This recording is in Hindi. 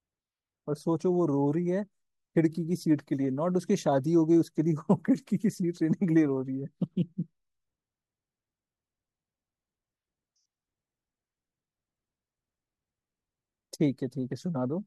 और सोचो वो रो रही है खिड़की की सीट के लिए नॉट उसकी शादी हो गई उसके लिए वो खिड़की की सीट लेने के लिए रो रही है ठीक है ठीक है सुना दो